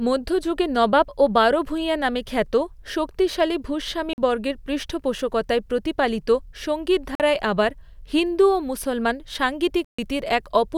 মধ্যযুগে নবাব ও বারো ভূঁইয়া নামে খ্যাত, শক্তিশালী ভূস্বামীবর্গের পৃষ্ঠপোষকতায় প্রতিপালিত সঙ্গীতধারায় আবার হিন্দু ও মুসলমান সাংগীতিক রীতির এক অপূর্ব